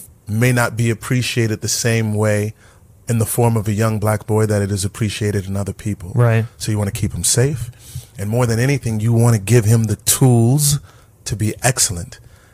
may not be appreciated the same way in the form of a young black boy that it is appreciated in other people. Right. So you want to keep him safe. And more than anything, you want to give him the tools to be excellent